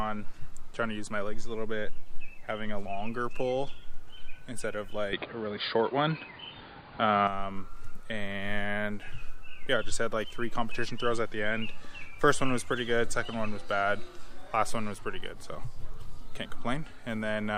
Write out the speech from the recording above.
on trying to use my legs a little bit, having a longer pull instead of like a really short one. Um, and yeah, I just had like three competition throws at the end. First one was pretty good, second one was bad, last one was pretty good, so can't complain. And then